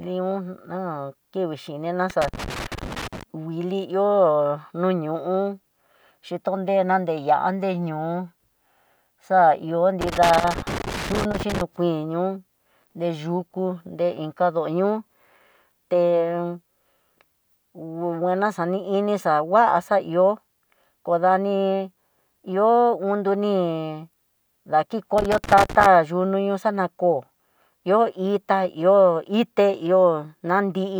Nion ha kevichi ne naxa vili ihó, no ñoon xhitonreya ni nrá ne ñoon xa ihó nida yuxi no kuin ñoon, deyuku de inka doño e nguena xani ini xa ngua xa ihó ko dani ihó indoni daki koyo tata yunu xana kó, ihó itá ihó ité ihó nani